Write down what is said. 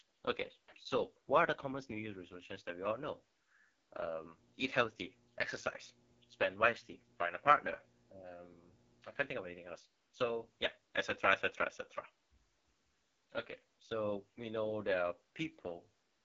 Okay, so what are the common New Year's resolutions that we all know? Um, eat healthy, exercise, spend wisely, find a partner. Um, I can't think of anything else. So yeah, etc. etc. etc. Okay, so we know there are people